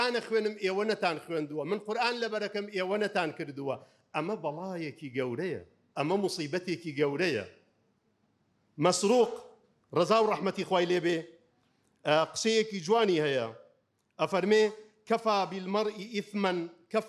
قورآانە خوێنم ئێوە نەتان خوێندووە من قورآان لە بەرەکەم ئێوە نەتان کردووە ئەمە بەڵایەکی گەورەیە ئەمە مصیبەتێکی گەورەیە مەسروق ڕزا و ڕحمەتی خوای لێبێ قسەیەکی جوانی هەیە أفرمي كفى بالمرء إثما